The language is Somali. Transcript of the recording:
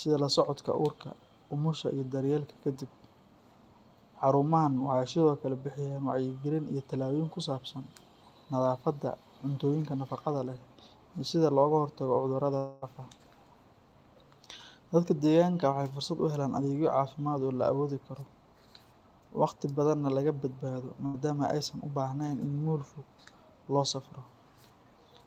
sida la socodka uurka, umusha iyo daryeelka ka dib. Xarumahan waxay sidoo kale bixiyaan wacyigelin iyo talooyin ku saabsan nadaafadda, cuntooyinka nafaqada leh, iyo sida looga hortago cudurrada faafa. Dadka deegaanka waxay fursad u helaan adeegyo caafimaad oo la awoodi karo, waqti badanna laga badbaado maadaama aysan u baahnayn in meel fog loo safro.